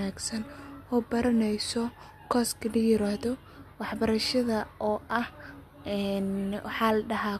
wagsan oo barasaysoh. goals layiradoh. waax barahada. oo ah ahan waaxa ladahda.